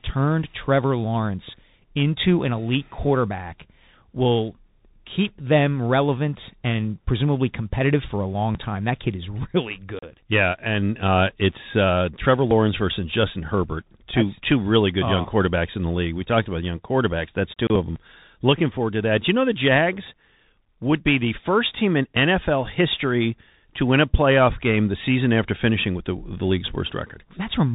turned Trevor Lawrence – into an elite quarterback will keep them relevant and presumably competitive for a long time. That kid is really good. Yeah, and uh, it's uh, Trevor Lawrence versus Justin Herbert, two that's, two really good uh, young oh. quarterbacks in the league. We talked about young quarterbacks. That's two of them. Looking forward to that. Do you know the Jags would be the first team in NFL history – to win a playoff game the season after finishing with the, the league's worst record. That's